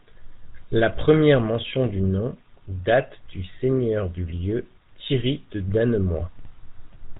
La première mention du nom date du seigneur du lieu Thierry de Dannemois.